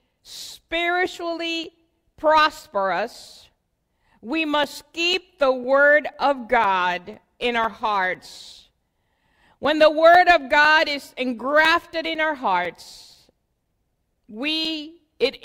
spiritually prosperous, we must keep the Word of God in our hearts. When the Word of God is engrafted in our hearts, we, it,